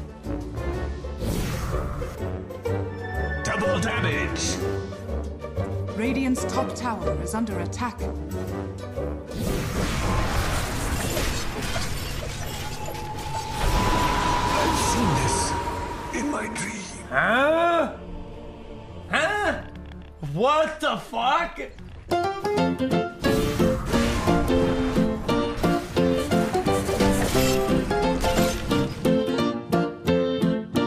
Double damage! Radiant's top tower is under attack. I've seen this in my dream. Huh? Huh? What the fuck?